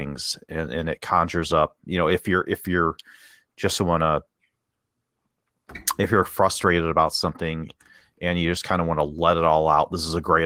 and, and it conjures up. You know, if you're if you're just want to if you're frustrated about something and you just kind of want to let it all out, this is a great